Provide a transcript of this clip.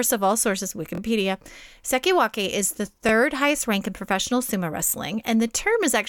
of all sources, Wikipedia, Sekiwake is the third highest rank in professional sumo wrestling, and the term is